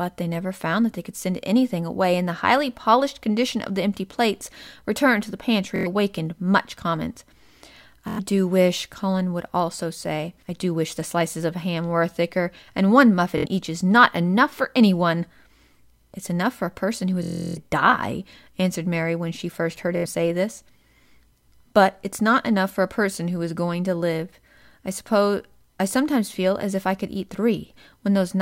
But they never found that they could send anything away, and the highly polished condition of the empty plates returned to the pantry awakened much comment. I do wish, Colin would also say, I do wish the slices of ham were thicker, and one muffin each is not enough for anyone. It's enough for a person who is to die, answered Mary when she first heard him say this. But it's not enough for a person who is going to live. I suppose I sometimes feel as if I could eat three when those